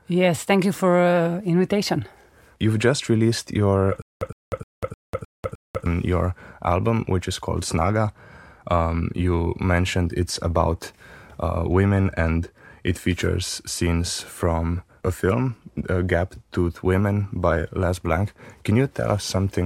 Yes, thank you for uh, invitation. You've just released your on your album, which is called Snaga. Um, you mentioned it's about uh, women and it features scenes from a film, uh, Gap Tooth Women by Les Blank. Can you tell us something